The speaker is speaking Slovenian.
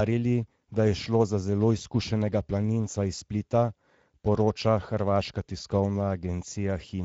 poudarili, da je šlo za zelo izkušenega planinca iz Splita, poroča hrvaška tiskovna agencija Hina.